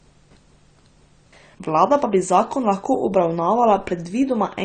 Vlada pa bi zakon lahko obravnavala predvidoma